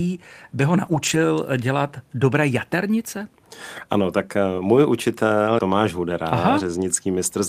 by ho naučil dělat dobré jaternice? Ano, tak eh, můj učitel Tomáš Hudera, Aha. řeznický mistr z